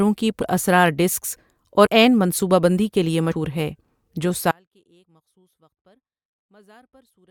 کی پراسرار ڈسکس اور عین منصوبہ بندی کے لیے مشہور ہے جو سال سورج